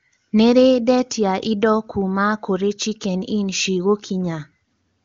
nĩ rĩ ndetia indo kuuma kũrĩ chiken inn cigũkinya